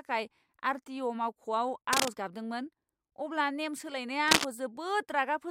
थाखाय आर.टि.अ'. मावख'आव आर'ज गाबदोंमोन, अब्ला नेम सोलायनाया आंखौ जोबोद रागा